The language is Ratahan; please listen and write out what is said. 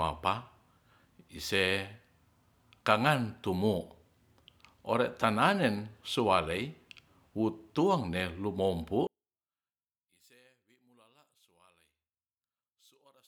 ise kangan tumu' ore tanangen sualey wo tuangne lumompu' ise wi' mulala' sualei su oras